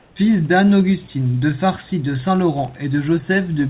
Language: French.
Fils d'Anne Augustine de Farcy de Saint-Laurent et de Joseph de